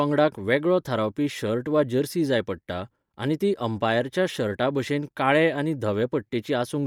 पंगडाक वेगळो थारावपी शर्ट वा जर्सी जाय पडटा, आनी ती अंपायरच्या शर्टाभशेन काळॆ आनी धवे पट्टेची आसूंक